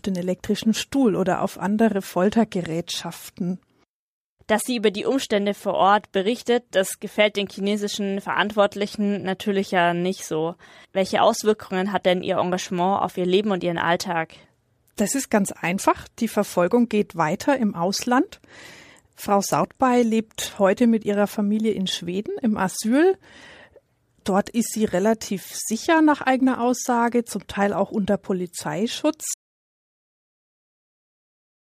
den elektrischen Stuhl oder auf andere Foltergerätschaften. Dass sie über die Umstände vor Ort berichtet, das gefällt den chinesischen Verantwortlichen natürlich ja nicht so. Welche Auswirkungen hat denn ihr Engagement auf ihr Leben und ihren Alltag? Das ist ganz einfach. Die Verfolgung geht weiter im Ausland. Frau Sautbey lebt heute mit ihrer Familie in Schweden im Asyl. Dort ist sie relativ sicher nach eigener Aussage, zum Teil auch unter Polizeischutz.